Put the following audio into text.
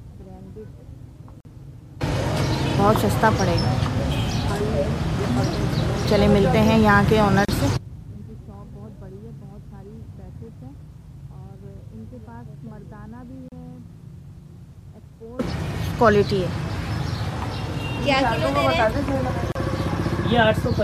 बहुत सस्ता पड़ेगा चले मिलते हैं यहाँ के ऑनर से इनकी शॉप बहुत बड़ी है बहुत सारी पैकेट है और इनके पास मर्दाना भी है एक्सपोर्ट क्वालिटी है क्या किलो दे रहे ये आठ सौ